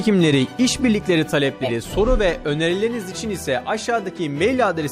çekimleri, işbirlikleri talepleri, soru ve önerileriniz için ise aşağıdaki mail